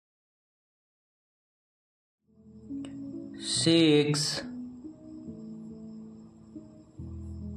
six